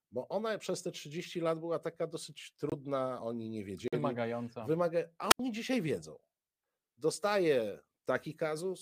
Bo ona przez te 30 lat była taka dosyć trudna, oni nie wiedzieli. Wymagająca. Wymaga... A oni dzisiaj wiedzą. Dostaje taki kazus,